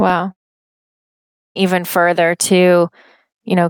Wow. even further to, you know,